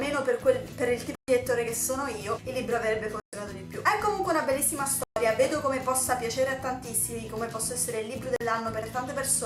almeno per, quel, per il il tipo lettore che sono io, il libro avrebbe funzionato di più. È comunque una bellissima storia, vedo come possa piacere a tantissimi, come possa essere il libro dell'anno per tante persone,